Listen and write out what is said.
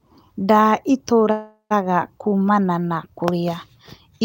Ndaa ĩturaga kumana na kũrĩa